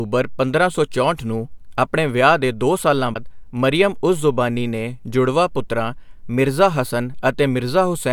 October ਪੰਦਰਾਂ ਸੌ ਚੋਂਹਠ ਨੂੰ, ਆਪਣੇ ਵਿਆਹ ਦੇ ਦੋ ਸਾਲਾਂ ਬਾਅਦ, ਮਰੀਅਮ ਉਜ਼ ਜ਼ਮਾਨੀ ਨੇ ਜੁੜਵਾਂ ਪੁੱਤਰਾਂ, ਮਿਰਜ਼ਾ ਹਸਨ ਅਤੇ ਮਿਰਜ਼ਾ ਹੁਸੈਨ